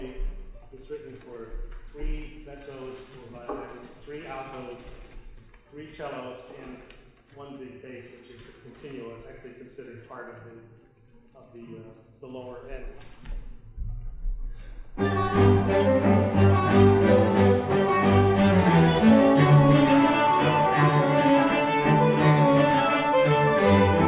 it's written for three mezzos, or violins, three altos, three cellos, and one big bass, which is continuo, actually considered part of the of the uh, the lower end.